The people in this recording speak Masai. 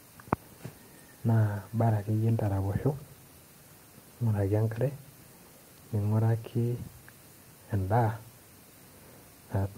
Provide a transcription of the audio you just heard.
naa bara akeyie ndaraposho ayaki enkare, ning'uraki endaa nadung